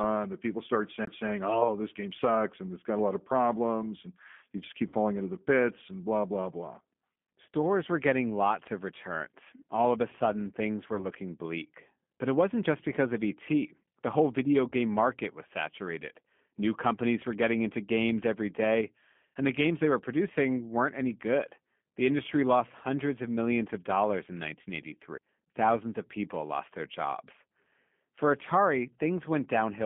on, the people start saying, oh, this game sucks and it's got a lot of problems, and you just keep falling into the pits and blah, blah, blah. Stores were getting lots of returns. All of a sudden, things were looking bleak. But it wasn't just because of ET, the whole video game market was saturated. New companies were getting into games every day, and the games they were producing weren't any good. The industry lost hundreds of millions of dollars in 1983. Thousands of people lost their jobs. For Atari, things went downhill